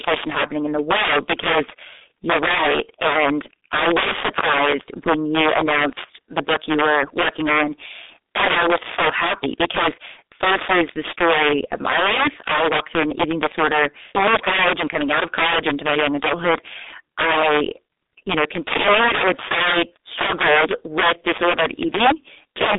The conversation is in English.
conversation happening in the world because you're right. And I was surprised when you announced the book you were working on. And I was so happy because this is the story of my life. I walked through an eating disorder in college and coming out of college into my young adulthood. I, you know, continued, I would say, struggled with disordered eating, can